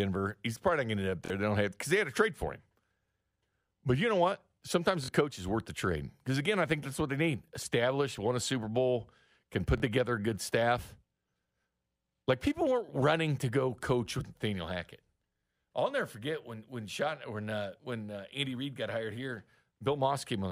Denver. He's probably not going to end up there. They don't have because they had a trade for him. But you know what? Sometimes the coach is worth the trade because again, I think that's what they need: established, won a Super Bowl, can put together a good staff. Like people weren't running to go coach with Nathaniel Hackett. I'll never forget when when shot when uh, when uh, Andy Reid got hired here. Bill Maas came on